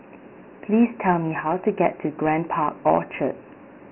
please tell me how to get to Grand Park Orchard